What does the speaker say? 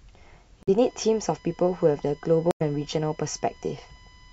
they need teams of people who have the global and regional perspective